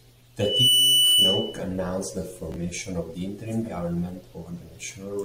That evening, Sihanouk announced the formation of the interim government over national